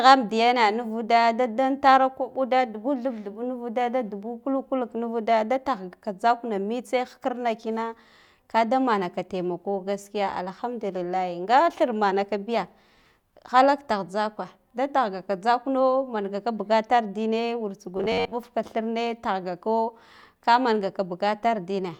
egham diya na nuvuda, da dafara koɓuda dubu thebb thebb nuvuda da dubu kulik nuvuda da tahga ka tzakna mitse in hikirna kina kada manakataimako gaskiya alhamdullillahi nga thir manaka biya halala tah tzakwa da tahgaka tzakno mangaka bugatar dine wur tsugune ɓfuka thirme tak ga ko kamanga bugatar dina